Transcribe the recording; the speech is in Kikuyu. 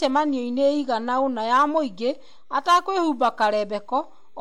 mĩcemanio-inĩ igana ũna ya mũingĩ atekwĩhumba karembeko